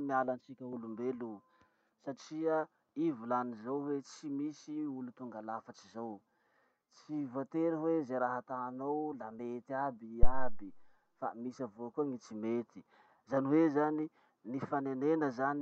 miala antsika olom-belo satria i volany zao hoe tsy misy olo tonga lafatsy zao. Tsy voatery hoe ze raha atanao la mety aby i aby fa misy avao koa ny tsy mety. Zany hoe zany ny fanenena zany